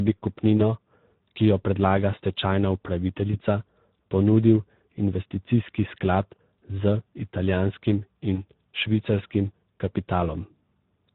bi kupnino, ki jo predlaga stečajna upraviteljica, ponudil investicijski sklad z italijanskim in švicarskim kapitalom.